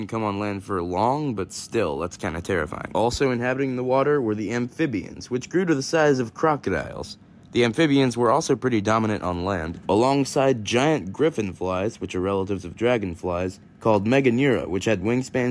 come on land for long, but still, that's kind of terrifying. Also inhabiting the water were the amphibians, which grew to the size of crocodiles. The amphibians were also pretty dominant on land, alongside giant griffin flies, which are relatives of dragonflies, called Meganeura, which had wingspans